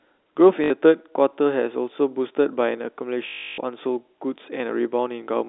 growth in the third quarter has also boosted by an accumulation unsold goods and a rebound in government